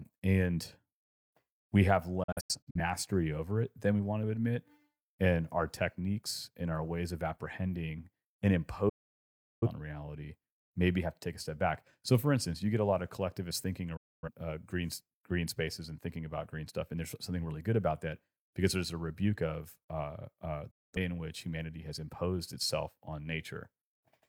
and we have less mastery over it than we want to admit. And our techniques and our ways of apprehending and imposing on reality maybe have to take a step back. So, for instance, you get a lot of collectivist thinking uh, green green spaces and thinking about green stuff. And there's something really good about that because there's a rebuke of uh, uh, way in which humanity has imposed itself on nature